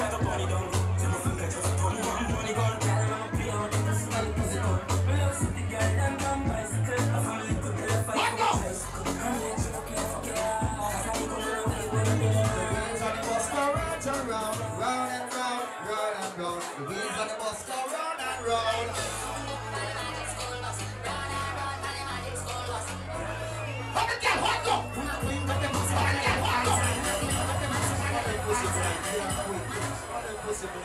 pussy and can't quit.